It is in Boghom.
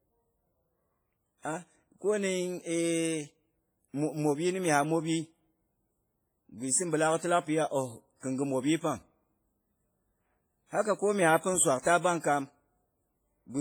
ah! Ko nie mwopyil ni mye ah mwopyii, gwisi bi laakgwu tolak piya oh kinghi mwopyi pang. Haka ko mye a pin suagh, ta bang kam